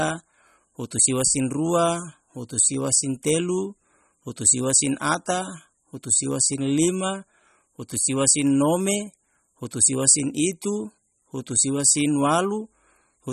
hutu siwa sin rua hutu siwa sin telu hutu siwa sin ata hutu siwa sin lima hutu siwa sin nome hutu siwa sin itu hutu siwa sin walu